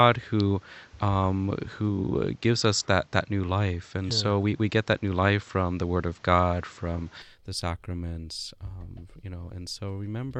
who um, who gives us that that new life. And yeah. so we, we get that new life from the Word of God, from the sacraments, um, you know. And so remember,